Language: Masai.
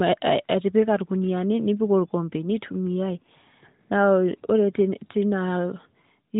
atipika irkuniani nipik orkombe nitumiyai. Naa ore tina